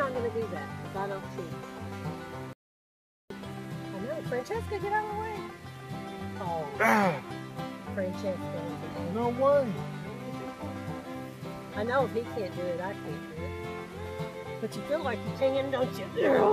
not going to do that because I don't cheat. I know. Francesca, get out of the way. Ah. Oh, Ah, Francesca. no way. I know if he can't do it, I can't do it. But you feel like you can, don't you? Look